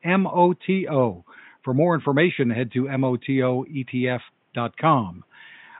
MOTO. For more information, head to MOTOETF.com.